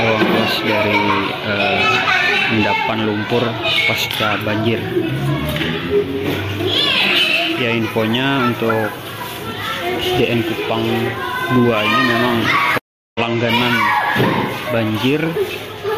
ruang kelas dari uh, endapan lumpur pasca banjir ya infonya untuk SDN Kupang 2 ini memang langganan banjir